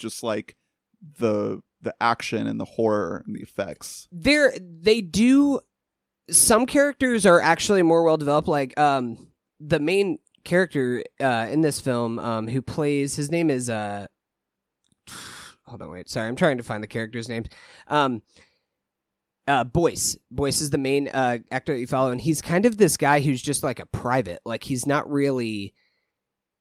just like the the action and the horror and the effects. There they do some characters are actually more well developed. Like um the main character uh, in this film um, who plays his name is uh hold on wait sorry i'm trying to find the character's name um uh, Boyce. Boyce is the main uh, actor that you follow, and he's kind of this guy who's just like a private. Like he's not really